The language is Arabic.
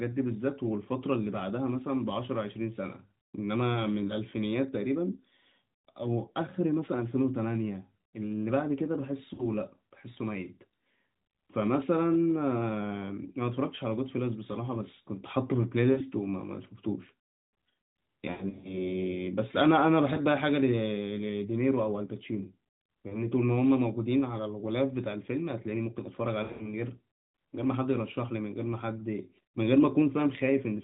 دي بالذات والفتره اللي بعدها مثلا ب 10 20 سنه انما من الالفينيات تقريبا او اخر مثلا 2008 اللي بعد كده بحسه لا بحسه ميت فمثلا آه، انا ما اتفرجتش على جود فيلز بصراحه بس كنت حاطه في البلاي ليست وما ما شفتوش يعني بس انا انا بحب اي حاجه ل- لدينيرو او الباتشينو طول ما هم موجودين على الغلاف بتاع الفيلم هتلاقيني ممكن اتفرج عليه من غير من غير ما حد يرشح لي من غير ما حد من غير ما اكون فاهم خايف ان